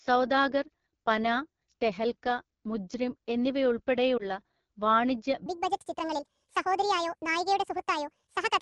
സൗദാഗർ, പനാ, തെഹൽക, മുജ്രിം എന്നിവയുൾപ്പെടെയുള്ള വാണിജ്യ big budget ചിത്രങ്ങളിൽ സഹോദരിയായോ നായികയുടെ സുഹൃത്തായോ